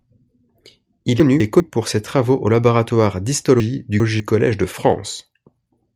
Il est connu pour ses travaux au laboratoire d'histologie du Collège de France.